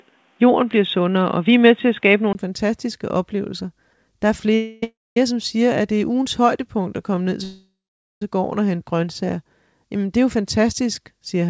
Jorden bliver sundere, og vi er med til at skabe nogle fantastiske oplevelser – der er flere, som siger, at det er ugens højdepunkt at komme ned til gården og hente grøntsager. Jamen, det er jo fantastisk, siger